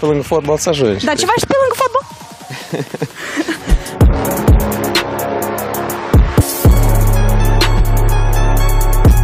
pe lângă fotbal, să ajungi. Dar ceva și